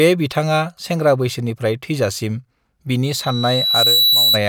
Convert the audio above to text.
बे बिथांगा सेंग्रा बैसोनिफ्राय थैजासिम बिनि साननाय आरो मावनायानो